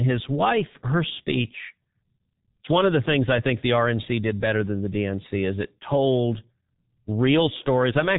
his wife, her speech, it's one of the things I think the RNC did better than the DNC is it told real stories. I'm